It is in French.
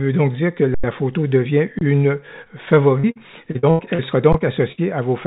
donc dire que la photo devient une favori et donc elle sera donc associée à vos